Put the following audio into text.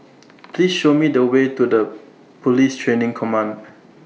Please Show Me The Way to Police Training Command